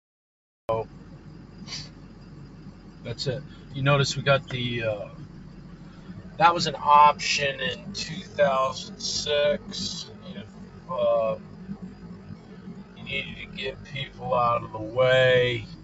So that's it. You notice we got the, uh, that was an option in 2006. If, uh, you need to get people out of the way.